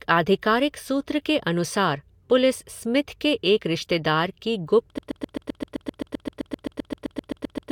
आधिकारिक सूत्र के अनुसार पुलिस स्मिथ के एक रिश्तेदार की गुप्त